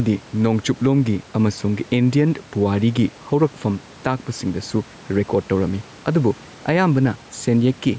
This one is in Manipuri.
ꯑꯃꯗꯤ ꯅꯣꯡꯆꯨꯞꯂꯣꯝꯒꯤ ꯑꯃꯁꯨꯡ ꯏꯟꯗꯤꯌꯟ ꯄꯨꯋꯥꯔꯤꯒꯤ ꯍꯧꯔꯛꯐꯝ ꯇꯥꯛꯄꯁꯤꯡꯗꯁꯨ ꯔꯦꯀꯣꯔꯗ ꯇꯧꯔꯝꯃꯤ꯫ ꯑꯗꯨꯕꯨ ꯑꯌꯥꯝꯕꯅ ꯁꯦꯟꯌꯦꯛꯀꯤ